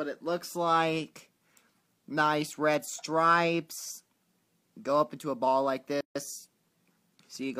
what it looks like. Nice red stripes. Go up into a ball like this. See, it